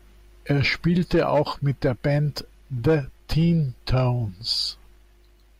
Er spielte auch mit der Band "The Teen Tones".